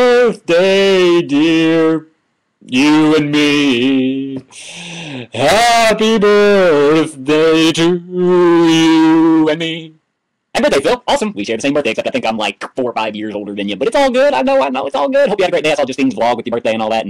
birthday, dear you and me. Happy birthday to you and me. Happy birthday, Phil. Awesome. We share the same birthday, except I think I'm like four or five years older than you. But it's all good. I know, I know. It's all good. Hope you had a great day. I saw Justine's vlog with your birthday and all that. And